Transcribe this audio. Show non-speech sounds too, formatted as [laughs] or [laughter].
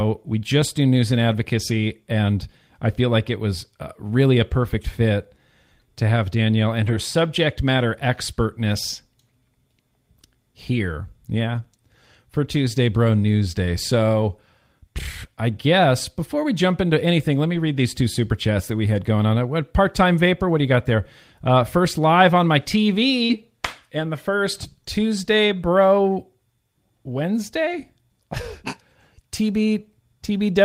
We just do news and advocacy, and I feel like it was uh, really a perfect fit to have Danielle and her subject matter expertness here. Yeah, for Tuesday Bro News Day. So I guess before we jump into anything, let me read these two super chats that we had going on. What part-time vapor? What do you got there? Uh, first live on my TV, and the first Tuesday, bro, Wednesday, [laughs] TB